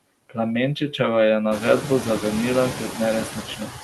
Klemenčičeva je navedbo zavrnila kot neresnično.